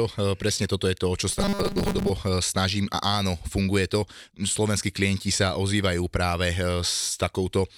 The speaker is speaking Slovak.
e, presne toto je to, čo sa tam e, dlhodobo e, snažím a áno, funguje to. Slovenskí klienti sa ozývajú práve s takouto